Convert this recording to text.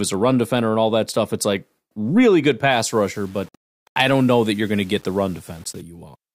as a run defender and all that stuff. It's like really good pass rusher, but I don't know that you're going to get the run defense that you want.